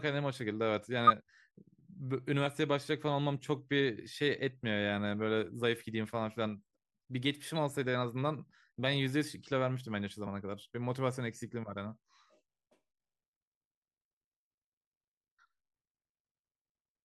kaynağım o şekilde evet. Yani b- üniversiteye başlayacak falan olmam çok bir şey etmiyor yani. Böyle zayıf gideyim falan filan. Bir geçmişim olsaydı en azından ben %100 kilo vermiştim bence şu zamana kadar. Bir motivasyon eksikliğim var yani.